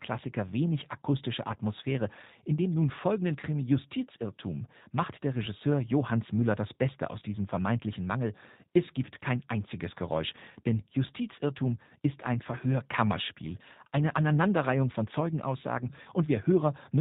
Klassiker wenig akustische Atmosphäre. In dem nun folgenden Krimi Justizirrtum macht der Regisseur Johannes Müller das Beste aus diesem vermeintlichen Mangel. Es gibt kein einziges Geräusch, denn Justizirrtum ist ein Verhörkammerspiel, eine Aneinanderreihung von Zeugenaussagen und wir Hörer